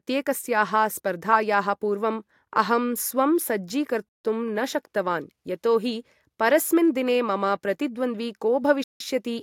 प्रत्येकस्याः स्पर्धायाः पूर्वम् अहं स्वं सज्जीकर्तुं न शक्तवान् यतोहि परस्मिन् दिने मम प्रतिद्वन्द्वी को भविष्यति